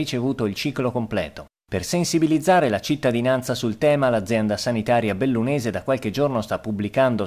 ricevuto il ciclo completo. Per sensibilizzare la cittadinanza sul tema, l'azienda sanitaria bellunese da qualche giorno sta pubblicando